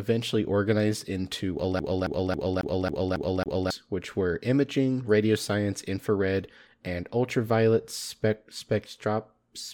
eventually organized into 11 which were imaging, radio science, infrared, and ultraviolet spec- spectrop-